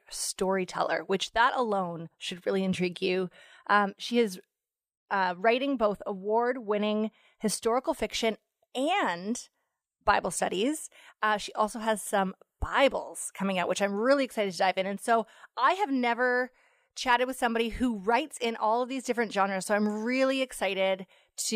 storyteller, which that alone should really intrigue you. Um, she is uh, writing both award winning historical fiction and Bible studies. Uh, she also has some Bibles coming out, which I'm really excited to dive in. And so I have never chatted with somebody who writes in all of these different genres. So I'm really excited